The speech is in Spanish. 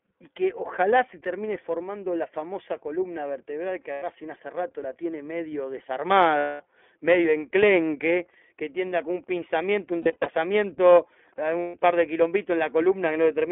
y que ojalá se termine formando la famosa columna vertebral que Racing hace rato la tiene medio desarmada, medio enclenque, que tienda con un pinzamiento, un desplazamiento, un par de quilombitos en la columna que no determinan,